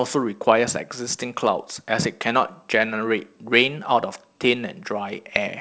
also requires existing clouds as it cannot generate rain out of thin and dry air